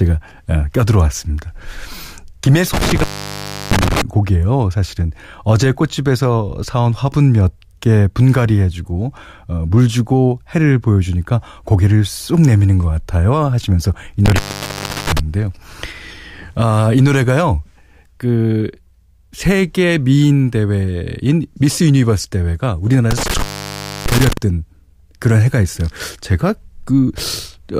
제가 예, 껴들어왔습니다. 김혜숙 곡이에요. 사실은 어제 꽃집에서 사온 화분 몇 개 분갈이 해주고 어, 물 주고 해를 보여주니까 고개를 쑥 내미는 것 같아요. 하시면서 이 주셨는데요. 아, 이 노래가요. 그 세계 미인 대회인 미스 유니버스 대회가 우리나라에서 열렸던 그런 해가 있어요. 제가 그 어,